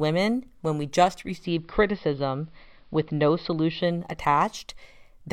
women, when we just receive criticism, with no solution attached,